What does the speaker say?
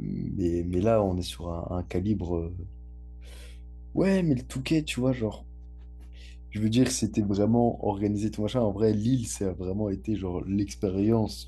mais, mais là, on est sur un, un calibre. euh, ouais, mais le Touquet, tu vois, genre. Je veux dire, c'était vraiment organisé tout machin. En vrai, Lille, ça a vraiment été genre l'expérience,